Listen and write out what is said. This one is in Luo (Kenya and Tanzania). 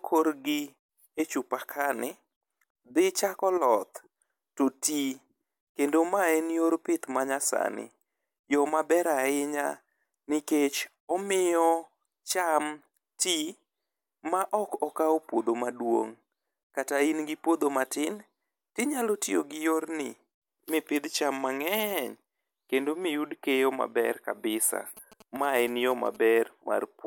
korgi e chupa kaa ni dhi chako loth to tii kendo mae yor pith manya sani . Yoo maber ahinya nikech omiyo cham tii ma ok okawo puodho maduong' kata in gi puodho matin inyalo tiyo gi yor ni mipidh cham mang'eny kendo miyud keyo maber kabisa ma en yoo maber mar